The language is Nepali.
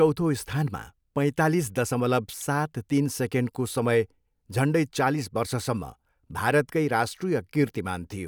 चौथो स्थानमा पैँतालिस दसमलव सात तिन सेकेन्डको समय झन्डै चालिस वर्षसम्म भारतकै राष्ट्रिय कीर्तिमान थियो।